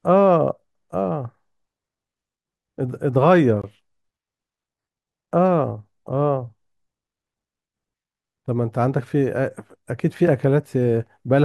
اه اه ات- اتغير اه اه طب ما انت عندك في أ- اكيد في اكلات آه، بقالها